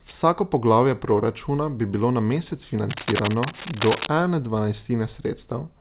Vsako poglavje proračuna bi bilo na mesec financirano do ene dvanajstine sredstev,